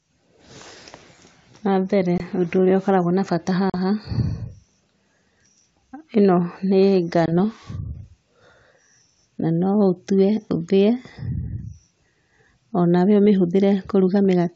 Wambere ũndũ ũrĩa ũkoragwo na bata haha, ĩno nĩ ngano, na no ũtue ũthiĩ onawe ũmĩhũthĩre kũruga mĩgate.